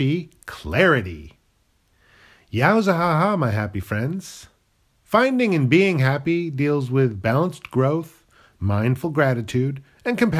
Clarity. Ha ha! my happy friends. Finding and being happy deals with balanced growth, mindful gratitude, and